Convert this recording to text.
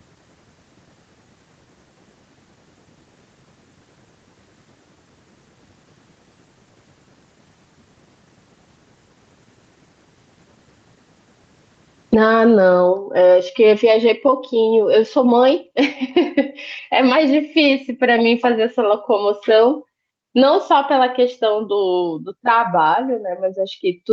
Ah, não. É, acho que eu viajei pouquinho. Eu sou mãe. É mais difícil para mim fazer essa locomoção, não só pela questão do, do trabalho, né? Mas acho que